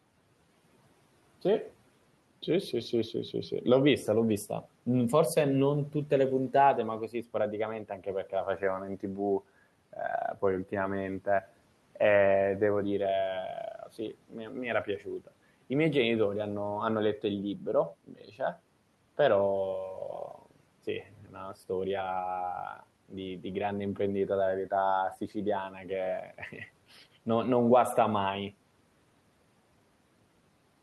Sì, sì, sì, sì, sì, sì, sì. L'ho vista, l'ho vista. Mm, Forse non tutte le puntate, ma così sporadicamente, anche perché la facevano in TV, eh, poi ultimamente. E devo dire, sì, mi, mi era piaciuta. I miei genitori hanno, hanno letto il libro, invece, però sì, è una storia di, di grande imprendita della vita siciliana che non non guasta mai.